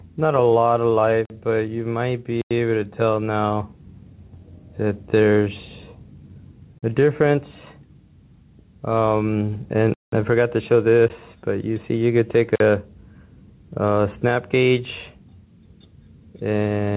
not a lot of light but you might be able to tell now that there's a difference um, and I forgot to show this but you see you could take a, a snap gauge and